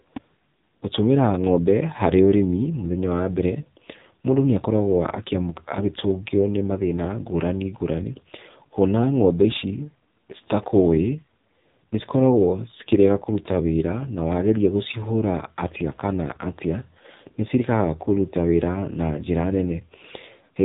Gũtũmĩra ng'ombe harĩ ũrĩmi mũthenya wa mbere, mũndũ nĩakoragwo agĩtũngio nĩ mathĩna ngũrani ngũrani, kuona ng'ombe ici citakũĩ, nĩcikoragwo cikĩrega kũruta wĩra, na wageria gũcihũra atĩa kana atĩa nĩciregaga kũruta wĩra na njĩra nene.